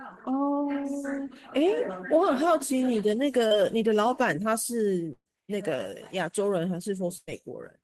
哦，哎，我很好奇你的那个你的老板他是那个亚洲人还是说是美国人